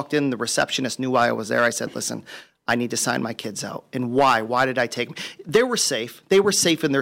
in, the receptionist knew why I was there. I said, Listen, I need to sign my kids out. And why? Why did I take them? They were safe. They were safe in their